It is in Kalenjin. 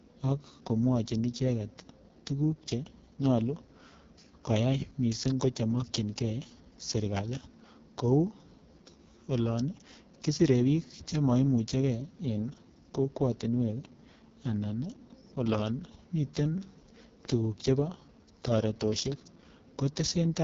ak komwochin icheget tuguk che nyoluu koyay missing che mokyingee sirkali missing ko yon kisire biik che moimuche gee en kokwotinwek anan olo miten tuguk chebo toretoshek ko tesentai